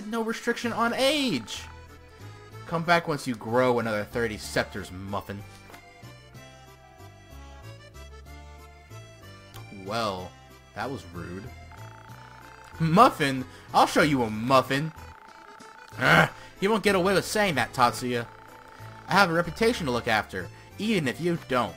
no restriction on age. Come back once you grow another 30 scepters, Muffin. Well, that was rude. Muffin? I'll show you a muffin. Ugh, ah, he won't get away with saying that, Tatsuya. I have a reputation to look after, even if you don't.